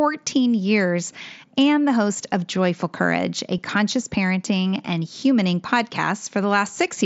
14 years and the host of Joyful Courage, a conscious parenting and humaning podcast for the last six